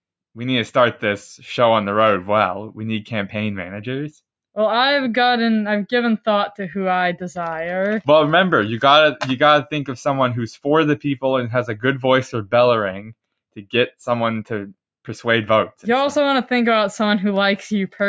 we need to start this show on the road well. We need campaign managers. Well, I've gotten I've given thought to who I desire. Well, remember, you gotta you gotta think of someone who's for the people and has a good voice or bellowing to get someone to persuade votes. You also want to think about someone who likes you